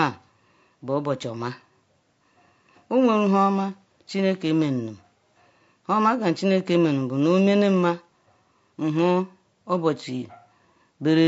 taá bu obuchuoma owerunhuoma chineke nmenu, nhuoma kam chineke menenu bunu omenenma nhu obuchi berere